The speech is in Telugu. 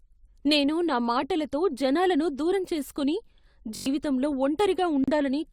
నేను నా మాటలతో జనాలను దూరం చేసుకొని జీవితంలో ఒంటరిగా ఉండాలని